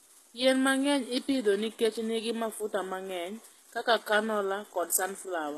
Yien mang'eny ipidho nikech nigi mafuta mang'eny, kaka canola kod sunflower.